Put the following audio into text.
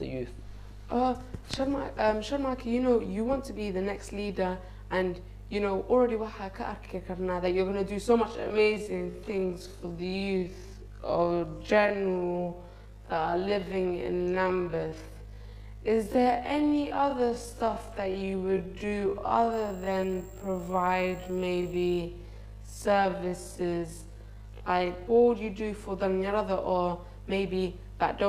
the youth. Uh, Sharma, um, Sharmaki, you know, you want to be the next leader, and you know, already that you're going to do so much amazing things for the youth or general that are living in Lambeth. Is there any other stuff that you would do other than provide maybe services like what do you do for them and other or maybe that